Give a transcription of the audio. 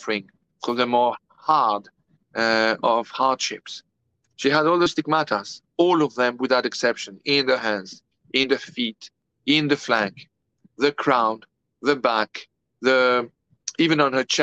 suffering through the more hard uh, of hardships. She had all the stigmatas, all of them without exception, in the hands, in the feet, in the flank, the crown, the back, the even on her